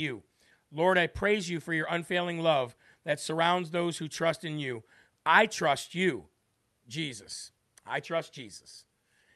you. Lord, I praise you for your unfailing love that surrounds those who trust in you. I trust you, Jesus. I trust Jesus.